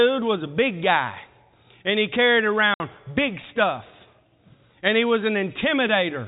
dude was a big guy and he carried around big stuff. And he was an intimidator,